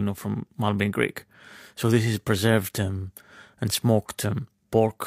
from Maltby and Greek? So this is preserved um, and smoked um, pork